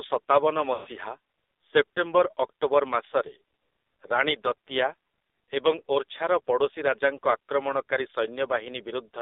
ସତାବନ ମସିହା ସେପ୍ଟେମ୍ବର-ଅକ୍ଟୋବର ମାସରେ, ରାଣୀ ଦତିଆ ଏବଂ ଓର୍‌ଛାର ପଡ଼ୋଶୀ ରାଜାଙ୍କ ଆକ୍ରମଣକାରୀ ସୈନ୍ୟବାହିନୀ ବିରୁଦ୍ଧରେ